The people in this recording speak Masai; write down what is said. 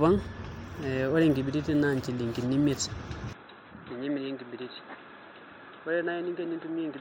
nee ore enkibiriti na inshilingini imiet ninye emiri enkibiriti ore nai eningo enitumiya